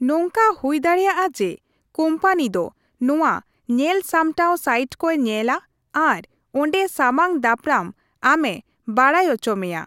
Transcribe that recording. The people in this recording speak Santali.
ᱱᱚᱝᱠᱟ ᱦᱩᱭᱫᱟᱲᱮᱭᱟᱜᱼᱟ ᱡᱮ ᱠᱳᱢᱯᱟᱱᱤ ᱫᱚ ᱱᱚᱣᱟ ᱧᱮᱞᱥᱟᱢᱴᱟᱣ ᱥᱟᱭᱤᱴᱠᱚᱭ ᱧᱮᱞᱟ ᱟᱨ ᱚᱸᱰᱮ ᱥᱟᱢᱟᱝ ᱫᱟᱯᱨᱟᱢ ᱟᱢ ᱮ ᱵᱟᱰᱟᱭᱚᱪᱚ ᱢᱮᱭᱟ